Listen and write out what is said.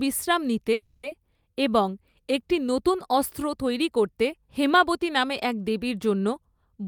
বিশ্রাম নিতে এবং একটি নতুন অস্ত্র তৈরি করতে হ্যেমাবতি নামের এক দেবীর জন্য